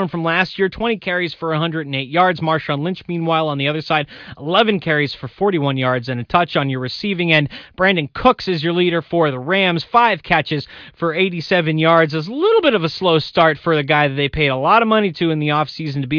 from last year 20 carries for 108 yards. Marshawn Lynch, meanwhile, on the other side, 11 carries for 41 yards and a touch on your receiving end. Brandin Cooks is your leader for the Rams, five catches for 87 yards. Is a little bit of a slow start for the guy that they paid a lot of money to in the offseason to be